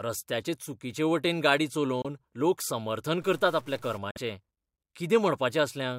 रस्त्याचे चुकीचे वटेन गाडी चलोवन लोक समर्थन करतात आपल्या कर्माचें. कितें म्हणपाचें असल्यांक!